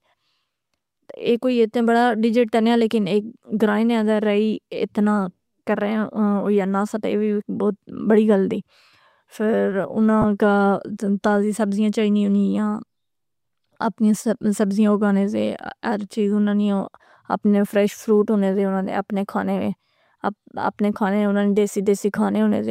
تہ اے کوئی اتنا بڑا ڈیجیٹ تہ نہ لیکن ایک گرائنیاں دا رہی اتنا کر رہے آں، اوئیناسا تہ اے وی بہت بڑی گل دی۔ فر اناں کا تازی سبزیاں چائني ہونیاں، اپنی سبزیاں اگانے سے، ہر چیز اوناں نیاں اپنی فریش فروٹ ہونے سےاوناں نے اپنے کھانے اوناں نے دیسی دیسی کھانے ہونے سے،